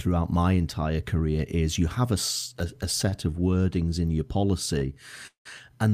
throughout my entire career is you have a, a, a set of wordings in your policy and